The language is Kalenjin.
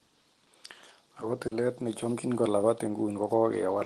Ako tilet nechomchin kolapat nguno kokokewal.